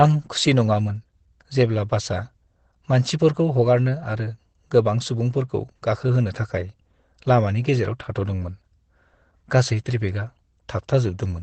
आं खुसि नङामोन जेब्ला बासआ मानसिफोरखौ हगारनो आरो गोबां सुबुंफोरखौ गाखोहोनो थाखाय लामानि गेजेराव थाद'दोंमोन। गासै ट्रेफिका थाबथाजोबदोंमोन।